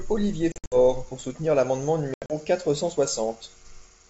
Olivier Faure, pour soutenir l’amendement numéro quatre cent soixante.